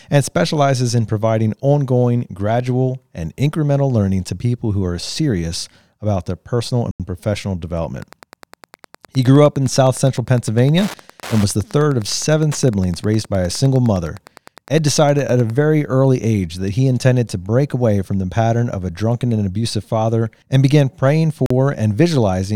and specializes in providing ongoing, gradual, and incremental learning to people who are serious about their personal and professional development. He grew up in South Central Pennsylvania and was the third of seven siblings raised by a single mother. Ed decided at a very early age that he intended to break away from the pattern of a drunken and abusive father and began praying for and visualizing